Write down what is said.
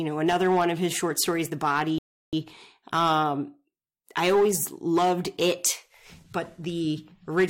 know, another one of his short stories, The Body. Um, I always loved it, but the